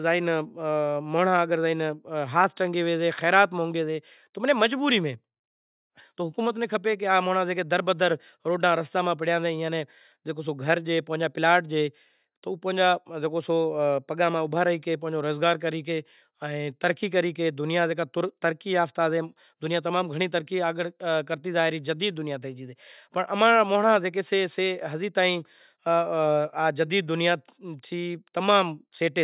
گھر ری پوری ناں تھاتی، اگے ایک کماتو سو زنڑا کھاتا